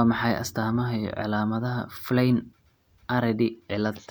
maxay astamaha iyo calaamadaha Flynn Aredy cilad?